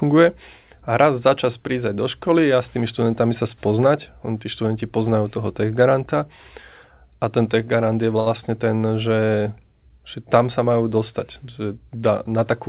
nefunguje. A raz za čas prísť do školy a s tými študentami sa spoznať. On, tí študenti poznajú toho tech garanta. A ten tech garant je vlastne ten, že že tam sa majú dostať že da, na takú